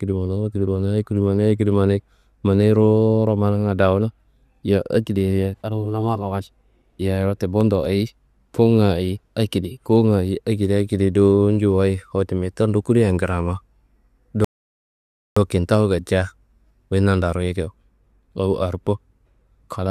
akedo manayi, akedo manayi, akedo manayi, akedo manayi, manayi ruwuwuro mananga dawuno. Yowo akedia yeyi adi ngla marawayid, yeyi wote bundo ayi fuwunga ayi akedi, fuwunga ayi akedi, akedi, akedi dowo ñuno wayi. Metoddo kuriyan gramo, do kintawu gatca, wuyi nantaro yike, awu arko, kra